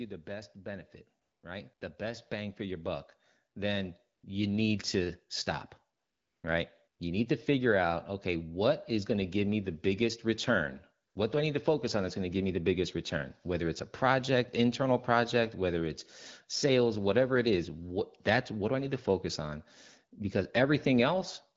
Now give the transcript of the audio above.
you the best benefit right? The best bang for your buck, then you need to stop, right? You need to figure out, okay, what is going to give me the biggest return? What do I need to focus on that's going to give me the biggest return? Whether it's a project, internal project, whether it's sales, whatever it is, what, that's what do I need to focus on? Because everything else,